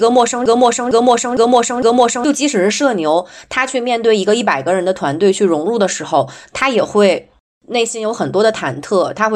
就即使是社牛，他去面对一个一百个人的团队去融入的时候，他也会内心有很多的忐忑，他会